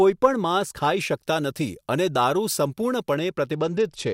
કોઈપણ માંસ ખાઈ શકતા નથી અને દારૂ સંપૂર્ણપણે પ્રતિબંધિત છે.